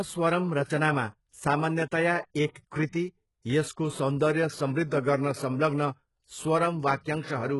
चित्तस्वरम रचनामा सामान्यतया एक कृति, यसको सौन्दर्य समृद्ध गर्न संलग्न स्वरम वाक्यांशहरू